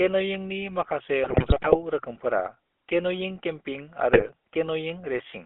केन'यिंनि माखासे रंजाथाव रोखोमफोरा केन'यिं केम्पिं आरो केन'यिं रेसिं।